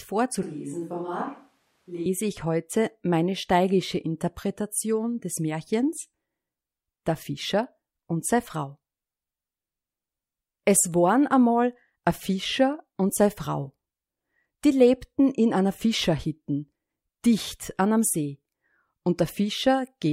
vorzulesen vermag, lese ich heute meine steigische Interpretation des Märchens der Fischer und seine Frau. Es waren einmal ein Fischer und seine Frau. Die lebten in einer Fischerhütte, dicht an am See, und der Fischer geht